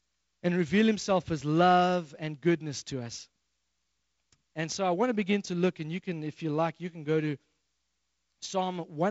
and reveal Himself as love and goodness to us. And so I want to begin to look, and you can, if you like, you can go to Psalm